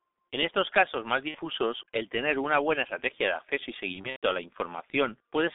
En estos casos más difusos, el tener una buena estrategia de acceso y seguimiento a la información puede